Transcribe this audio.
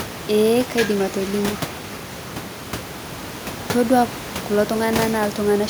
Eeeh kadim atolimu, todua kuloo tung'ana naa tung'ana